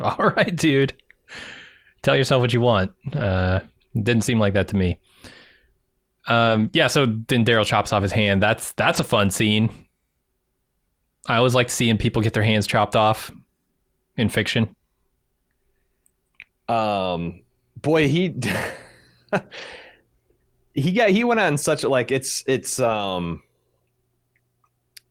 all right, dude. Tell yourself what you want. Uh, didn't seem like that to me. Um, yeah. So then Daryl chops off his hand. That's that's a fun scene. I always like seeing people get their hands chopped off in fiction. Um, boy, he. he got he went on such a, like it's it's um